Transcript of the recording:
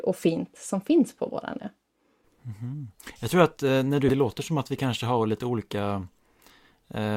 och fint som finns på våran ö. Mm. Jag tror att eh, när du låter som att vi kanske har lite olika ehm,